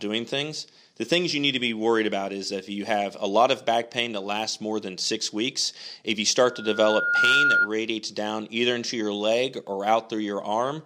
doing things. The things you need to be worried about is if you have a lot of back pain that lasts more than six weeks, if you start to develop pain that radiates down either into your leg or out through your arm,